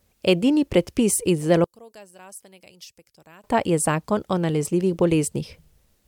Edini predpis iz delokroga zdravstvenega inšpektorata je zakon o nalezljivih boleznih.